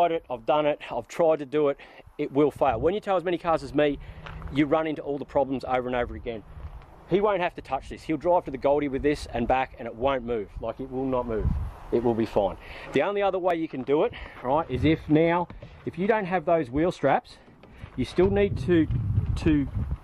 it, I've done it, I've tried to do it, it will fail. When you tow as many cars as me, you run into all the problems over and over again. He won't have to touch this. He'll drive to the Goldie with this and back and it won't move. Like it will not move. It will be fine. The only other way you can do it, right, is if now, if you don't have those wheel straps, you still need to, to